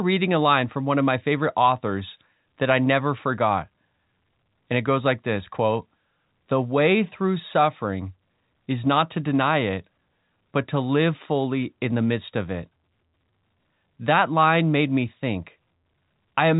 reading a line from one of my favorite authors that I never forgot. And it goes like this quote, The way through suffering is not to deny it, but to live fully in the midst of it. That line made me think. I